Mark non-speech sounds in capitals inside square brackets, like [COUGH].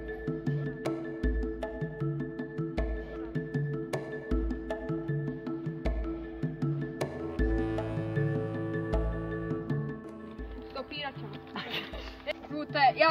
stopirat ćemo. Žuta [LAUGHS] ja